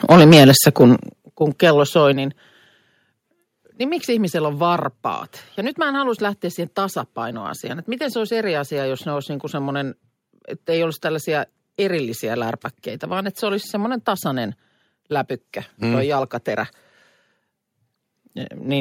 oli mielessä, kun, kun kello soi, niin, niin miksi ihmisellä on varpaat? Ja nyt mä en halus lähteä siihen tasapainoasiaan. Että miten se olisi eri asia, jos ne olisi niin kuin semmoinen, että ei olisi tällaisia erillisiä lärpäkkeitä, vaan että se olisi semmoinen tasainen läpykkä, tuo mm. jalkaterä. Niin,